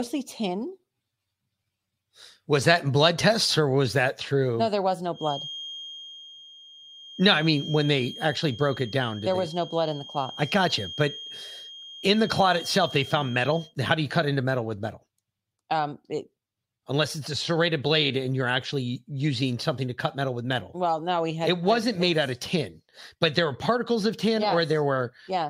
mostly tin was that in blood tests or was that through? No, there was no blood. No, I mean when they actually broke it down. There they? was no blood in the clot. I got you, but in the clot itself, they found metal. How do you cut into metal with metal? Um, it, Unless it's a serrated blade and you're actually using something to cut metal with metal. Well, no, we had. It wasn't made out of tin, but there were particles of tin, yes. or there were. Yes.